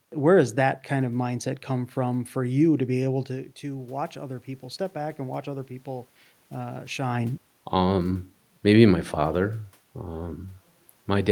Where does that kind of mindset come from for you to be able to to watch other people step back and watch other people uh, shine? Um, maybe my father. Um, my